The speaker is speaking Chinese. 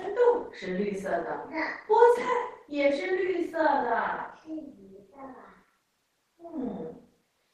豆是绿色的，菠菜也是绿色的，是一个吧？嗯，